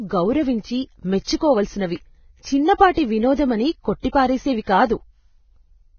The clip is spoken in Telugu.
గౌరవించి, మెచ్చుకోవలసినవి, చిన్నపాటి వినోదం అని కొట్టి పారేసేవి కాదు.